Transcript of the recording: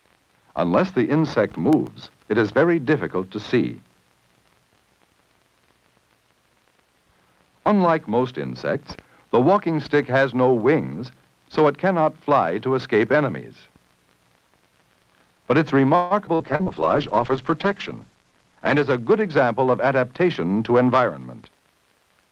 Unless the insect moves, it is very difficult to see. Unlike most insects, the walking stick has no wings, so it cannot fly to escape enemies. But its remarkable camouflage offers protection and is a good example of adaptation to environment.